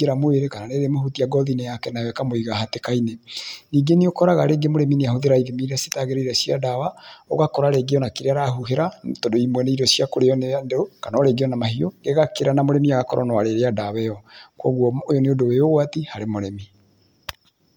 mwĩrĩ kana nĩrĩmũhutia ngothinĩ yake nayo ĩkamũiga hatĩkainĩ. Ningĩ nĩũkoraga mũrĩmi nĩahũthĩra ithimi iria itagĩrĩire cia ndawa ũgakora ona hihi kĩrĩa arahũhĩra tondũ imwe nĩ irio cia kũrĩo nĩ andũ kana ona ningĩ mahiũ ĩgakĩra na mũrĩmi agakorwo no arĩrĩa ndawa ĩyo na ĩgakorwo ĩrĩ ũgwati harĩ mũrĩmi.